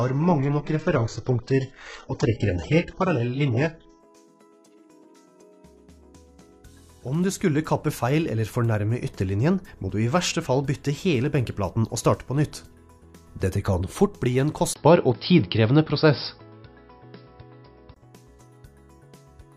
har mange nok referansepunkter og trekker en helt parallell linje Om du skulle kappe feil eller fornærme ytterlinjen, må du i verste fall bytte hele benkeplaten og starte på nytt. Dette kan fort bli en kostbar og tidkrevende prosess.